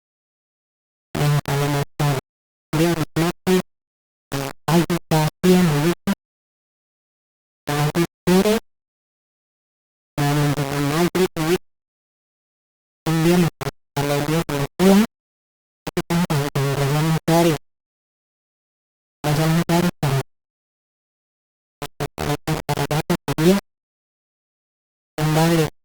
deng kalo macam dia abis makang kaya pagi ka siang bagitu kong abis sore mo menjelang maghrib bagitu tong lia macam kalo dia bolom pulang itu tong kaya jaga bajalang cari bajalang cari kong macam kalo tong tara dapa pe dia tong bale